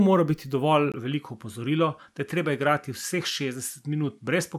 mora biti dovolj veliko opozorilo, da je treba igrati vseh šestdeset minut brez